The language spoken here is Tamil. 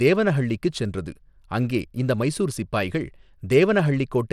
தேவனஹள்ளிக்குச் சென்றது, அங்கே இந்த மைசூர் சிப்பாய்கள் தேவனஹள்ளிக்